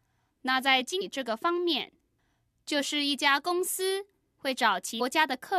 那在经这个方面，就是一家公司会找其国家的客